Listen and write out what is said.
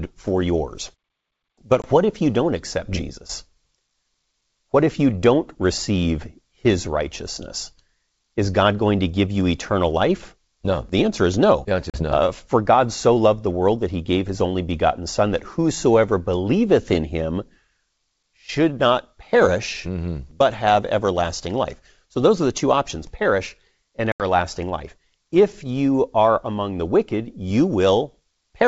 for yours. But what if you don't accept hmm. Jesus? What if you don't receive His righteousness? Is God going to give you eternal life? No. The answer is no. The answer no. Uh, for God so loved the world that he gave his only begotten Son, that whosoever believeth in him should not perish, mm-hmm. but have everlasting life. So those are the two options perish and everlasting life. If you are among the wicked, you will